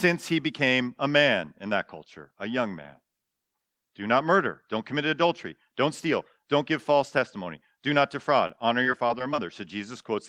since he became a man in that culture, a young man. Do not murder. Don't commit adultery. Don't steal. Don't give false testimony. Do not defraud. Honor your father and mother. So Jesus quotes